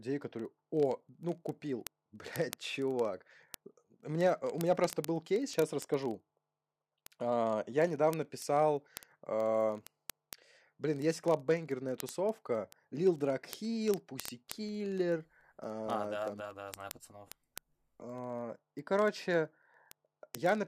людей, которые, о, ну, купил, Блядь, чувак. У меня, э, у меня просто был кейс, сейчас расскажу. Uh, я недавно писал... Uh, блин, есть клаббенгерная тусовка. Лил Дракхил, Пусси Киллер. А, да, да, да, знаю пацанов. Uh, и, короче, я